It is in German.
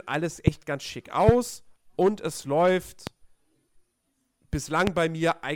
alles echt ganz schick aus und es läuft bislang bei mir